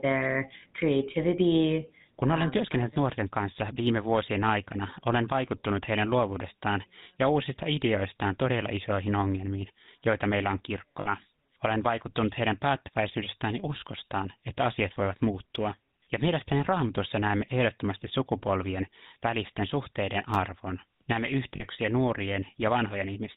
their creativity. Kun olen um, työskennellyt nuorten kanssa viime vuosien aikana, olen vaikuttunut heidän luovuudestaan ja uusista ideoistaan todella isoihin ongelmiin, joita meillä on kirkkona. Olen vaikuttunut heidän päättäväisyydestään ja uskostaan, että asiat voivat muuttua. Ja mielestäni raamatussa näemme ehdottomasti sukupolvien välisten suhteiden arvon. Näemme yhteyksiä nuorien ja vanhojen ihmisten